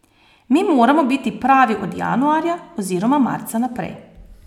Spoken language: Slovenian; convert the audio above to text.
Mi moramo biti pravi od januarja oziroma marca naprej.